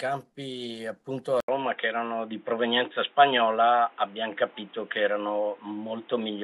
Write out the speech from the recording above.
campi appunto a Roma che erano di provenienza spagnola abbiamo capito che erano molto